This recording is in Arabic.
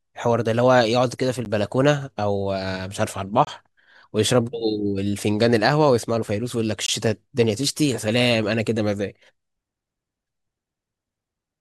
الحوار ده اللي هو يقعد كده في البلكونه او آه، مش عارف على البحر ويشرب له الفنجان القهوه ويسمع له فيروز ويقول لك الشتاء الدنيا تشتي يا سلام انا كده مزاج